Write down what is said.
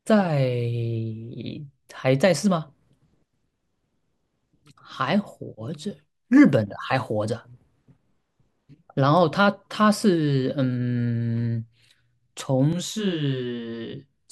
在，还在世吗？还活着，日本的还活着。然后他他是嗯，从事